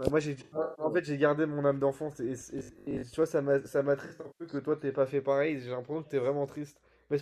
Non, Moi, j'ai, moi, en fait, j'ai gardé mon âme d'enfance et, et- et tu vois, ça m'a- ça m'attriste un peu que toi, t'aies pas fait pareil. J'ai l'impression que t'es vraiment triste. Mais c'est